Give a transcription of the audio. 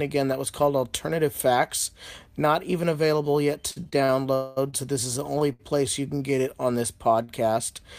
Again, that was called Alternative Facts not even available yet to download, so this is the only place you can get it on this podcast.